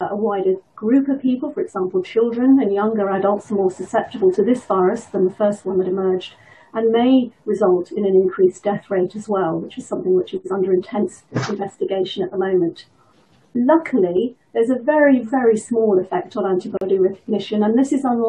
a wider group of people, for example, children and younger adults are more susceptible to this virus than the first one that emerged and may result in an increased death rate as well, which is something which is under intense investigation at the moment. Luckily, there's a very, very small effect on antibody recognition, and this is